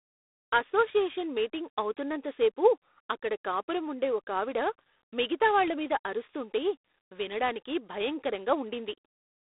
Association meeting అవుతున్నంతసేపు అక్కడ కాపురం ఉండే ఒకావిడ మిగతా వాళ్ళ మీద అరుస్తుంటే వినడానికి భయంకరంగా ఉండింది.